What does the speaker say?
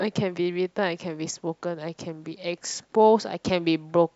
I can be written I can be spoken I can be exposed I can be broken